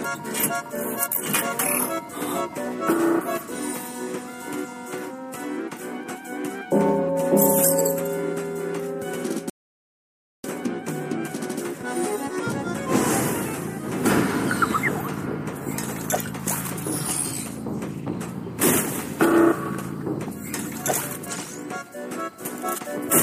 Thank you.